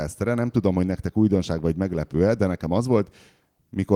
tesztre. Nem tudom, hogy nektek újdonság vagy meglepő de nekem az volt, mikor